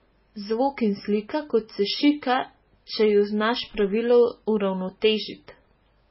Zvok in slika, kot se šika, če ju znaš pravilno uravnotežiti.